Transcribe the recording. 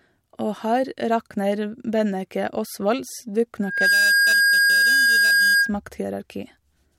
Og her rakner Benneche Osvolds dukknakkede selvplassering i verdens makthierarki.